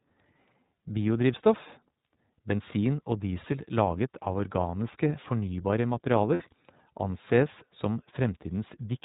Biodrivstoff - bensin og diesel laget av organiske, fornybare materialer ansees som fremtidens